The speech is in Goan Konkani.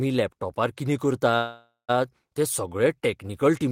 लॅपटॉपार कितें करतात ते सगळें टॅक्निकल